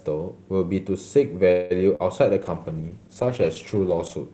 will be to seek value outside the company such as through lawsuits